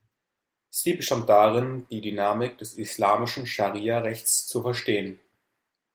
Sie bestand darin, die Dynamik des islamischen Scharia-Rechts zu verstehen.